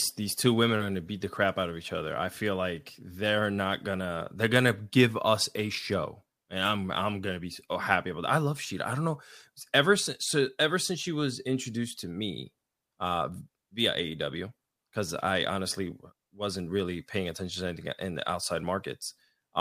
these two women are gonna beat the crap out of each other. I feel like they're not gonna they're gonna give us a show and I'm I'm gonna be so oh, happy about that. I love Shida. I don't know ever since so ever since she was introduced to me uh, via AEW because I honestly wasn't really paying attention to anything in the outside markets.